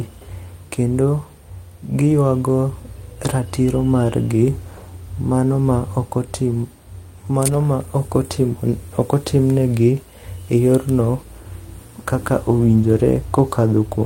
kendo giywago ratiro margi mano ma ok otimnegi e yorno kaka owinjore kokadho kuom